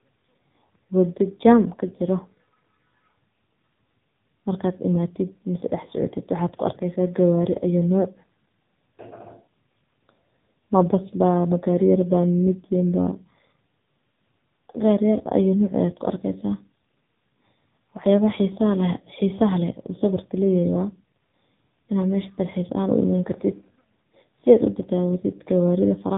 wado jaam ka jiro marka aad imato ama aad dhex socoto maxaad ku arkeysaa? Gawari ayay nooc ma bus baa? Ma gaari yar baa? Ma mid weyn baa? Gawari ayay nooc ayaad ku arkeysaa, waxyaalaha xisaaha leh oo sawirka leeyahay ayaa in meesha dalxiis ahaan u imani kartid si aad u daawatid gawaridha faraha